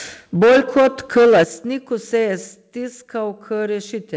Bolj kot k lastniku, se je stiskal k rešiteljem.